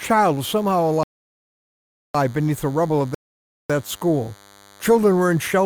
child was somehow alive beneath the rubble of that school. Children were in